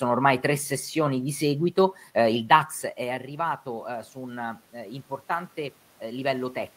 sono ormai tre sessioni di seguito, eh, il DAX è arrivato su un importante livello